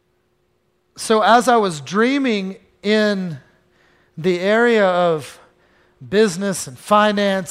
so, as I was dreaming in the area of business and finance